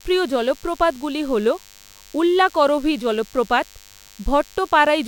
জলপ্রপাতগুলি হল উল্লাকরভি জলপ্রপাত, ভট্টপারাই